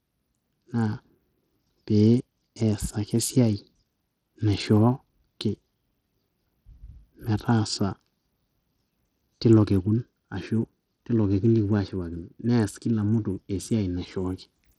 naa pee eas ake esiai naishooki metaasa tilo kekun ashu tilo kekun likipuo aashipakino, neas kila mtu esiai naishooki.